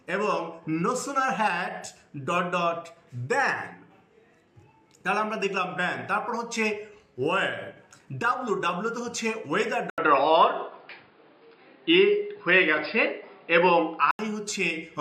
এবং no sooner had dot dot than তাহলে আমরা দেখলাম ব্যান তারপর হচ্ছে ওয়ার ডাব্লু ডাব্লু তো হচ্ছে ওয়েদার ডট অর এ হয়ে গেছে এবং আরে হচ্ছে